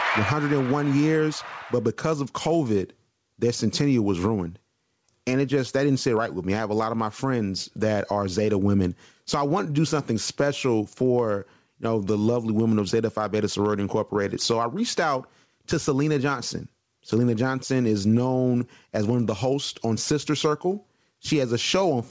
101 years, but because of COVID, their centennial was ruined. And it just, that didn't sit right with me. I have a lot of my friends that are Zeta women. So I wanted to do something special for, you know, the lovely women of Zeta Phi Beta Sorority Incorporated. So I reached out to Syleena Johnson. Syleena Johnson is known as one of the hosts on Sister Circle. She has a show on